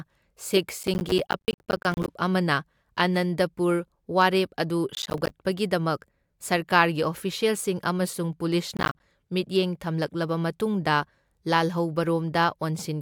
ꯁꯤꯈꯁꯤꯡꯒꯤ ꯑꯄꯤꯛꯄ ꯀꯥꯡꯂꯨꯞ ꯑꯃꯅ ꯑꯥꯅꯟꯗꯄꯨꯔ ꯋꯥꯔꯦꯞ ꯑꯗꯨ ꯁꯧꯒꯠꯄꯒꯤꯗꯃꯛ ꯁꯔꯀꯥꯔꯒꯤ ꯑꯣꯐꯤꯁ꯭ꯌꯦꯜꯁꯤꯡ ꯑꯃꯁꯨꯡ ꯄꯨꯂꯤꯁꯅ ꯃꯤꯠꯌꯦꯡ ꯊꯝꯂꯛꯂꯕ ꯃꯇꯨꯡꯗ ꯂꯥꯟꯍꯧꯕꯔꯣꯝꯗ ꯑꯣꯟꯁꯤꯟꯈꯤ꯫